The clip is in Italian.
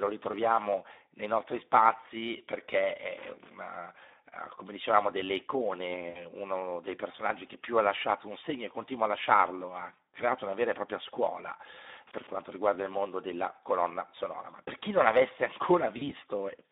lo ritroviamo nei nostri spazi perché è una, eh, come dicevamo, delle icone, uno dei personaggi che più ha lasciato un segno e continua a lasciarlo, ha creato una vera e propria scuola per quanto riguarda il mondo della colonna sonora. Ma per chi non avesse ancora visto,